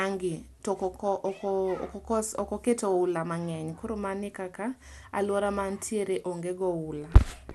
gi, to oko okos okoket oula mang'eny. Koro mano e kaka alwora ma antiere onge go oula.